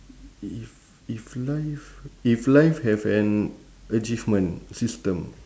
if if live if live have an achievement system